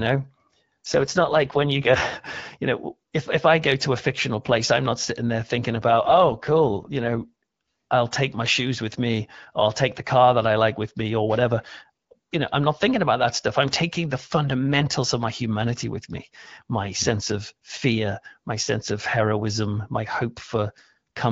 hmm. know, so it's not like when you go, you know, if if I go to a fictional place, I'm not sitting there thinking about, oh, cool, you know, I'll take my shoes with me, or I'll take the car that I like with me, or whatever. You know, I'm not thinking about that stuff. I'm taking the fundamentals of my humanity with me, my hmm. sense of fear, my sense of heroism, my hope for